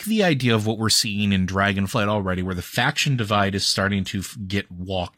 the idea of what we're seeing in Dragonflight already, where the faction divide is starting to get walked